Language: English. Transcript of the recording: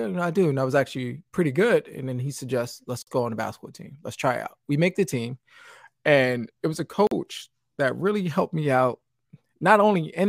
I do," and I was actually pretty good. And then he suggests, "Let's go on the basketball team. Let's try out." We make the team, and it was a coach that really helped me out, not only in